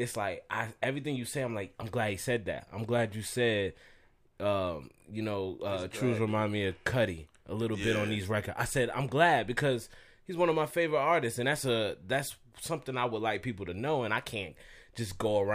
It's like I everything you say. I'm like I'm glad he said that. I'm glad you said. Um, you know, uh, Trues remind me of Cudi a little yeah. bit on these records. I said I'm glad because he's one of my favorite artists, and that's a that's something I would like people to know, and I can't just go